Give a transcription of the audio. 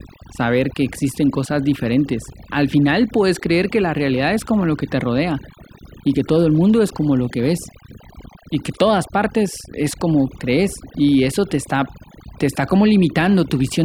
saber que existen cosas diferentes. Al final puedes creer que la realidad es como lo que te rodea y que todo el mundo es como lo que ves y que todas partes es como crees y eso te está, te está como limitando tu visión